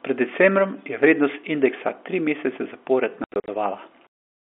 Pred decembrom je vrednost indeksa tri mesece zapored nazadovala.